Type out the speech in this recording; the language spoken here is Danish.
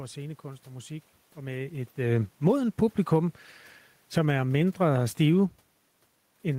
og scenekunst og musik, og med et øh, moden publikum, som er mindre stive end